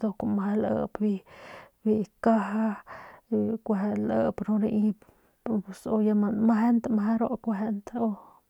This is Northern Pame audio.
ljulp bi caja y kueje mje leep ru rip pus o ya ma nmeje mje ru guejent u